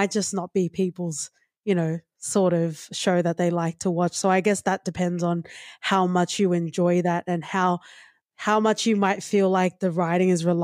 just not be people's, you know, sort of show that they like to watch. So I guess that depends on how much you enjoy that and how how much you might feel like the writing is